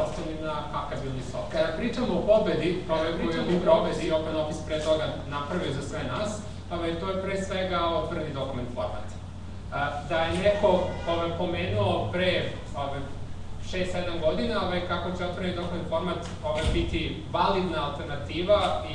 naslonim na hakabilni software. Kada pričamo o pobedi, ove, koju je LibreOffice i OpenOffice pre toga napravio za sve nas, ove, to je pre svega otvrni dokument format. A, da je neko ove, pomenuo pre ove, 6-7 godina, ovaj, kako će otvoreni dokument format ovaj, biti validna alternativa